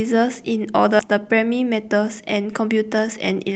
increases in orders the primary metals and computers and